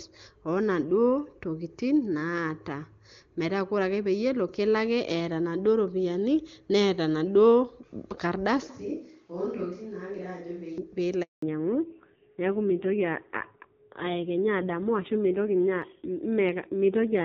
budget onaduo tokiting' naata .Metaa ore ake peyie elo kelo ake eeta naduo ropiyiani neeta enaduo kardasi ontokiting' nagira ajo pee elo ainyang'u ,neeku mitoki ayekenya adamu mitoki